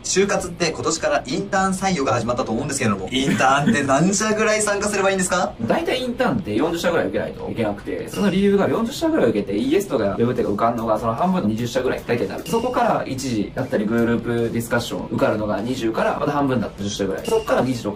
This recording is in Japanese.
就活って今年からインターン採用が始まったと思うんですけれども、インターンって何社ぐらい参加すればいいんですか大体インターンって40社ぐらい受けないといけなくて、その理由が40社ぐらい受けて、イエスとかウェブとか受かんのが、その半分の20社ぐらい大体なる。そこから1時だったり、グループディスカッション受かるのが20から、また半分だったら10社ぐらい。そこから2時と